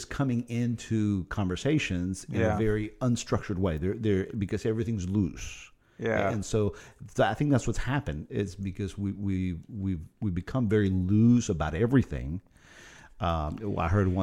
coming into conversations in yeah. a very unstructured way. They're, they're because everything's loose. Yeah. And so I think that's what's happened. It's because we we we we become very loose about everything. Um, I heard one